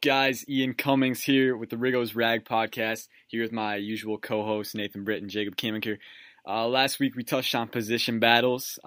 guys? Ian Cummings here with the Riggo's Rag Podcast. Here with my usual co-host Nathan Britton, Jacob Kamenker. Uh, last week we touched on position battles.